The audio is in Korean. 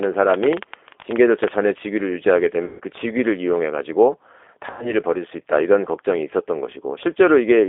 사람이 징계 절차 전에 직위를 유지하게 되면 그 직위를 이용해 가지고 다른 일을 벌일 수 있다 이런 걱정이 있었던 것이고 실제로 이게